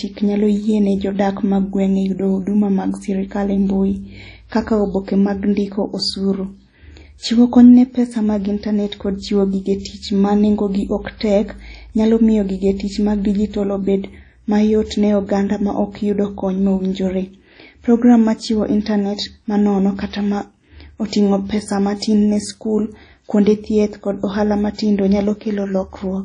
chik nyalo yiene jodak mag gweng' e yudo huduma mag sirkal e mbui. Kaka oboke mag ndiko osuru. Chiwo kony ne pesa mag internet kod chiwo gige tich ma nengo gi ok tek nyalomiyo gige tich mag digitol obed mayot ne oganda ma ok yud kony mowinjore. Program machiwo internet manono kata ma oting'o pesa matin ne skul, kuonde thieth kod ohala matindo nyalo kelo lokruok.